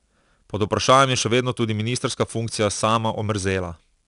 Pod vprašajem je še vedno tudi ministrska funkcija Sama Omerzela.